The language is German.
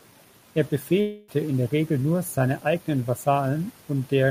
Er befehligte in der Regel nur seine eigenen Vasallen und deren